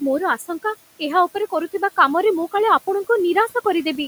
ମୋର ଆଶଙ୍କା, ଏହା ଉପରେ କରୁଥିବା କାମରେ ମୁଁ କାଳେ ଆପଣଙ୍କୁ ନିରାଶ କରିଦେବି।